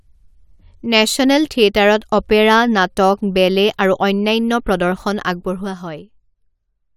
National থিয়েটাৰত opera, নাটক, ballet আৰু অন্যান্য প্ৰদৰ্শন আগবঢ়োৱা হয়।